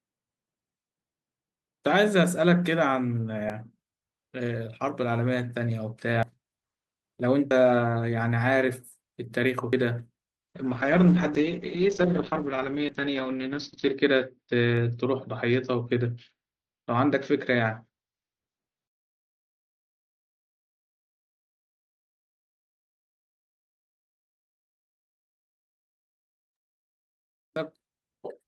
كنت عايز اسألك كده عن آه، الحرب العالمية التانية وبتاع لو انت يعني عارف التاريخ وكده محيرني لحد ايه ايه سبب الحرب العالمية التانية وان ناس كتير كده ت- تروح ضحيتها وكده لو عندك فكرة يعني بالظبط